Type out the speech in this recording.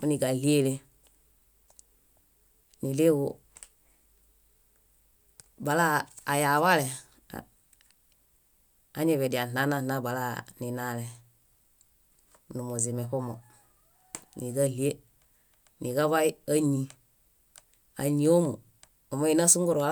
kániġaɭiele. Níɭeġu balaa ayaḃale, ah añeḃidianananã balaa ninale. Numuzime ṗomo, níġaɭie, niġaḃay áñi. Áñio ómu, omaini ásunguru wala